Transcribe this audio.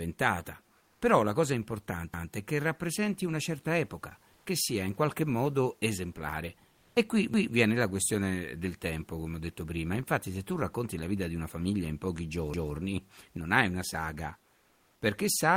inventata. Però la cosa importante è che rappresenti una certa epoca, che sia in qualche modo esemplare. E qui viene la questione del tempo, come ho detto prima. Infatti, se tu racconti la vita di una famiglia in pochi giorni, non hai una saga, perché saga